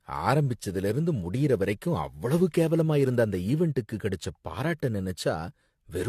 ஆரம்பிச்சதுலேர்ந்து முடியிற வரைக்கும் அவ்வளவு கேவலமா இருந்த அந்த ஈவெண்ட்டுக்கு கடைச்ச பாராட்ட நெனச்சா